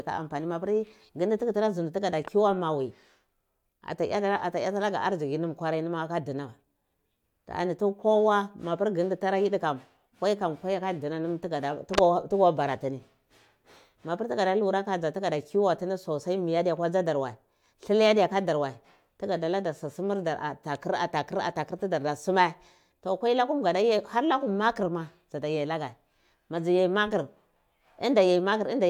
da dhe tuga bara tuni mapir duga lura aka dza duga da kiwo tuni sosai mi adiykwa dzaddrwhe dilai adiyakadar war tigada lardar sur sumar dar atakir atakir kudor da sumai to koi laka ga daya tolakum makir ma dza ta yai a laghch ma dzi